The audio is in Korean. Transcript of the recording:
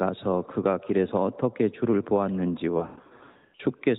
가서 그가 길에서 어떻게 주를 보았는지와 주께서